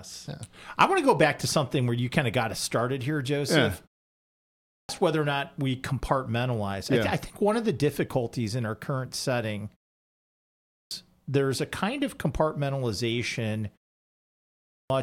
Yeah. I want to go back to something where you kind of got us started here, Joseph. Yeah asked whether or not we compartmentalize. Yeah. I, th- I think one of the difficulties in our current setting there's a kind of compartmentalization much